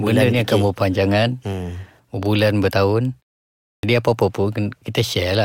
Benda ni akan berpanjangan. Hmm. Berbulan, bertahun. Jadi apa-apa pun kita share